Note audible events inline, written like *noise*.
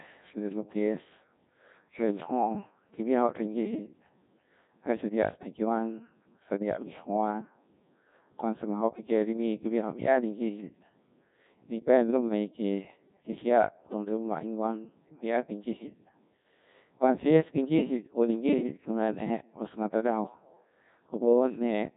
re lo ke es re l'ju'u kibiajau rinyijil jai saria stikiuang saria ljua kuanse majau pikie limy mi'a ninyijil ni pen lumey ke lijia donde buma'aiñ nguang mi'a kinyijil kuanse es kinyijil o ninyijil manan'eje pus matadajau *noise* kupu ne